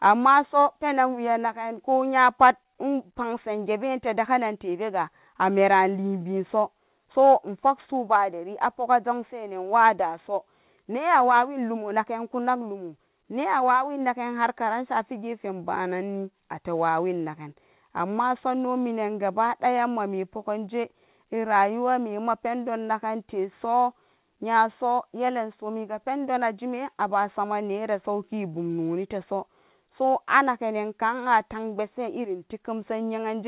amma so penan we anagen koh nyapal mpansan gebente daganan tebege ameran lobe so so infocso baderi apuk azam serewa adaso ne a wawin lomo nagun ke nak lomo ne awawin pen harkaran shafi gefen banne ate banan amina sunne menan ga ba daya immame pukanje rayu wame pendon nakgan teso nyaso yelen som ga pen de najum aba saman naran sauki abuninino teso so anaganan ka atan basen irin tekam sen nyanyan